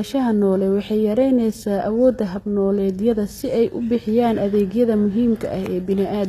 noole waxay yaraynaysaa awoodda hab-nololeedyada si ay u bixiyaan adeegyada muhiimka ah ee bini'aadamka.